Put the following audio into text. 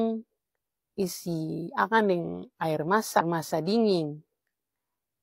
isi akang deng aer masa, masa dinging.